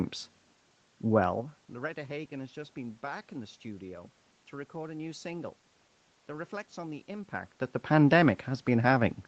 times. Well, Loretta Hagen has just been back in the studio to record a new single that reflects on the impact that the pandemic has been having.